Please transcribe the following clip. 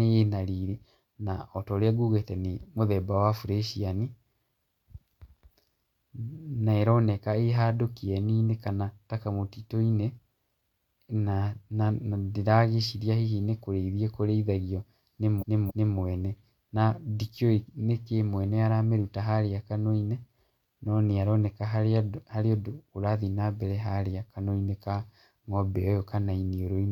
ĩna riri. Na otorĩa ngugĩte nĩ mũthemba wa burĩciani. na ĩroneka ĩ handũ kĩeni-inĩ kanata kamũtitũ-inĩ, na na nandĩragĩciria hihi ni kurĩithio ĩkũrĩithagio nĩ mwene. Na ndikĩũĩ nĩkĩĩ mwene aramĩruta harĩa kanua-inĩ no nĩ aroneka harĩ andũ, harĩ ũndũ ũrathiĩ na mbere harĩa kanua-inĩ ka ng'ombe ĩyo kana iniũrũ-inĩ